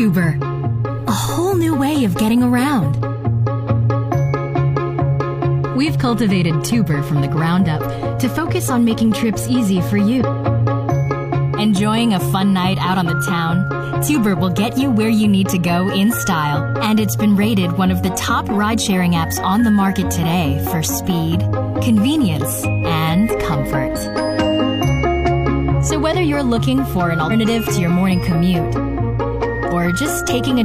Tuber, a whole new way of getting around. We've cultivated Tuber from the ground up to focus on making trips easy for you. Enjoying a fun night out on the town? Tuber will get you where you need to go in style, and it's been rated one of the top ride sharing apps on the market today for speed, convenience, and comfort. So, whether you're looking for an alternative to your morning commute, or just taking a